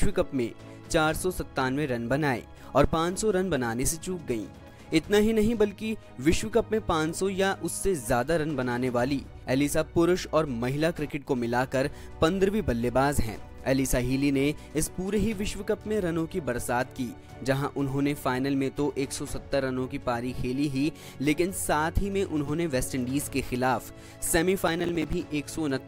Cup में चार run बनाए और 500 रन बनाने से चूक गईं। इतना ही नहीं बल्कि विश्व कप में 500 या उससे ज्यादा रन बनाने वाली एलिसा पुरुष और महिला क्रिकेट को मिलाकर पंद्रहवीं बल्लेबाज हैं एलिसा हीली ने इस पूरे ही विश्व कप में रनों की बरसात की जहां उन्होंने फाइनल में तो 170 रनों की पारी खेली ही लेकिन साथ ही में उन्होंने वेस्टइंडीज के खिलाफ सेमीफाइनल में भी एक